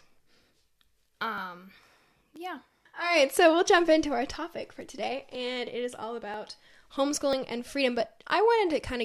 Mm-hmm. Um yeah. All right, so we'll jump into our topic for today, and it is all about homeschooling and freedom, but I wanted to kind of